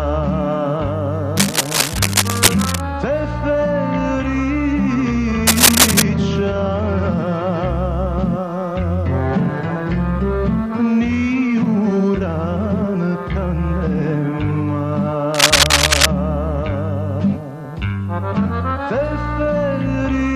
Thank you.